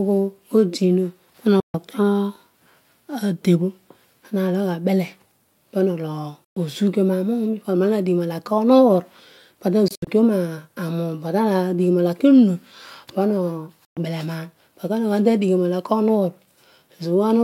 ologhi tadebho ana matua logh abehe pana oru ozughiom anuum. ana adighi nahaka owuugh ezobho ana